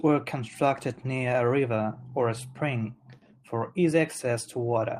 were constructed near a river or a spring for easy access to water.